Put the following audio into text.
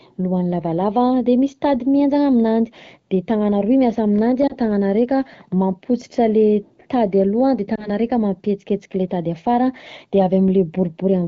lohany lavalava de misy tady mihenjana aminanjy de tanana roy miasa aminanjy an: tanana raika mampositra le tady aloha, de tanana araika mampihetsiketsika le tady afara, de avy amle boribory amin'ny